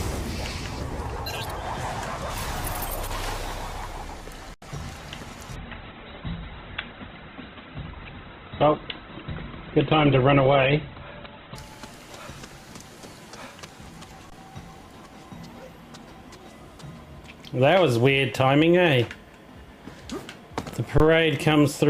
Oh, good time to run away. That was weird timing, eh? The parade comes